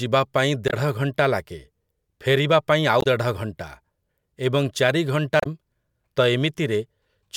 ଯିବାପାଇଁ ଦେଢ଼ଘଣ୍ଟା ଲାଗେ, ଫେରିବା ପାଇଁ ଆଉ ଦେଢ଼ଘଣ୍ଟା, ଏବଂ ଚାରିଘଣ୍ଟା ତାଲିମ୍, ତ ଏମିତିରେ,